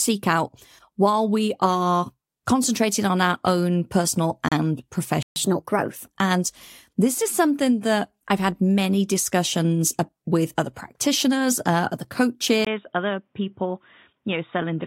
seek out while we are concentrating on our own personal and professional growth. And this is something that I've had many discussions with other practitioners, uh, other coaches, other people, you know, selling